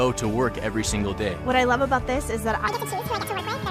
to work every single day. What I love about this is that I get to choose who I get to work with. They're